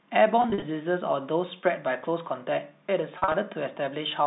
airborne diseases or those spread by close contact it is harder to establish how